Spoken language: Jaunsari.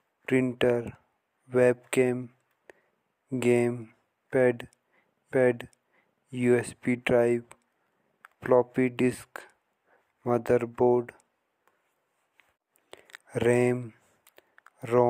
printer, webcam, game pad, USB drive, floppy disk, motherboard, RAM,